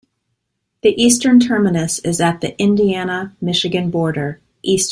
The eastern terminus is at the Indiana-Michigan border, east